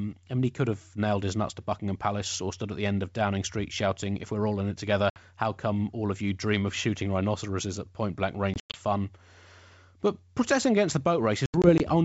I mean, he could have nailed his nuts to Buckingham Palace or stood at the end of Downing Street shouting, If we're all in it together, how come all of you dream of shooting rhinoceroses at point blank range for fun? But protesting against the boat race is really only